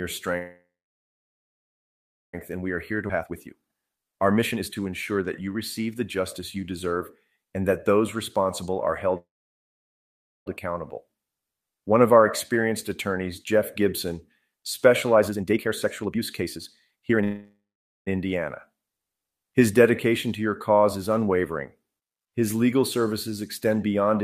your strength, and we are here to path with you. Our mission is to ensure that you receive the justice you deserve and that those responsible are held accountable. One of our experienced attorneys, Jeff Gibson, specializes in daycare sexual abuse cases here in Indiana. His dedication to your cause is unwavering. His legal services extend beyond